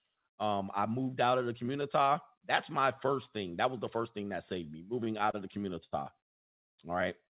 Um, I moved out of the community. That's my first thing. That was the first thing that saved me, moving out of the community. All right.